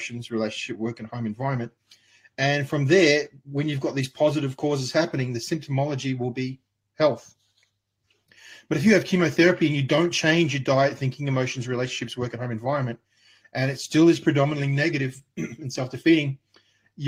emotions, relationship, work and home environment. And from there, when you've got these positive causes happening, the symptomology will be health. But if you have chemotherapy and you don't change your diet, thinking, emotions, relationships, work and home environment, and it still is predominantly negative and self defeating, your